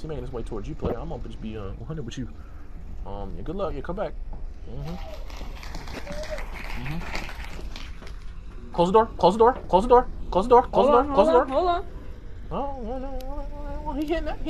he making his way towards you, player. I'm gonna just be uh, 100 with you. Um, yeah, good luck. Yeah, come back. Mhm. Mm mhm. Mm Close the door. Close the door. Close the door. Close the door. Close the door. close the door. Hold on. Oh, no, no, no, no. He hitting that. He